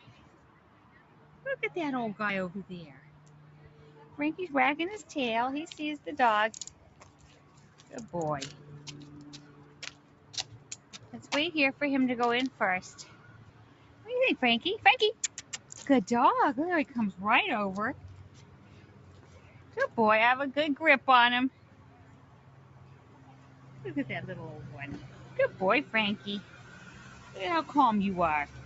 Look at that old guy over there. Frankie's wagging his tail. He sees the dog. Good boy. Let's wait here for him to go in first. What do you think, Frankie? Frankie! Good dog. Look how he comes right over. Good boy. I have a good grip on him. Look at that little old one. Good boy, Frankie. Look at how calm you are.